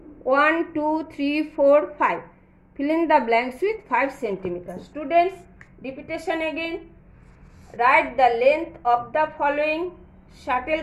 1 2 3 4 5 fill in the blanks with 5 centimeter students repetition again write the length of the following shuttlecock